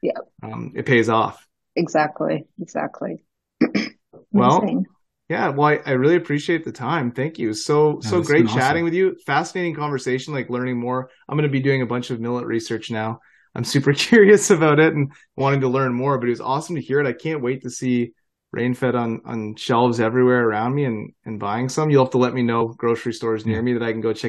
yeah, um, it pays off. Exactly. Exactly. well. Insane yeah, well, I, I, really appreciate the time. Thank you. So yeah, so great chatting with you. Fascinating conversation, like learning more. I'm going to be doing a bunch of millet research now. I'm super curious about it and wanting to learn more. But it was awesome to hear it. I can't wait to see Rainfed on on shelves everywhere around me and and buying some. You'll have to let me know grocery stores near yeah. me that I can go check